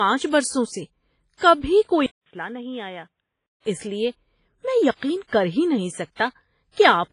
پانچ برسوں سے کبھی کوئی مسئلہ نہیں آیا، اس لیے میں یقین کر ہی نہیں سکتا کہ آپ